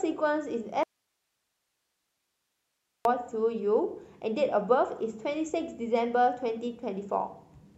sequence is S four two U and date of birth is twenty six December twenty twenty four